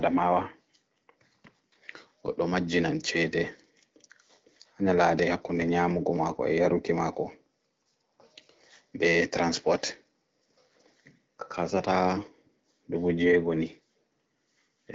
Aɗamawa goɗɗo majjinan ceɗe ha nyalaɗe hakkunɗe nyamugo maako e' yaruki maago ɓe transport kasata ɗuɓu jego ni